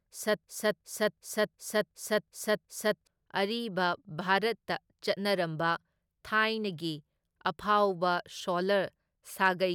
ꯁꯇꯚꯍꯅꯥꯁ ꯑꯔꯤꯕ ꯚꯥꯔꯠꯇ ꯆꯠꯅꯔꯝꯕ ꯊꯥꯏꯅꯒꯤ ꯑꯐꯥꯎꯕ ꯁꯣꯂꯔ ꯁꯥꯒꯩꯒꯤ